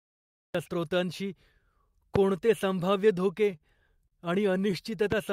स्रोतांशी कोणते संभाव्य धोके आणि अनिश्चितता